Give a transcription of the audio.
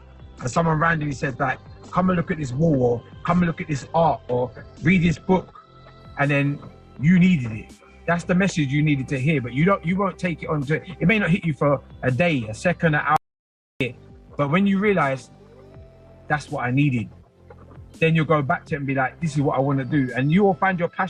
and someone randomly says like, come and look at this wall or come and look at this art or read this book and then you needed it that's the message you needed to hear but you don't you won't take it on to it may not hit you for a day a second an hour year but when you realize that's what i needed then you'll go back to it and be like this is what i want to do and you will find your passion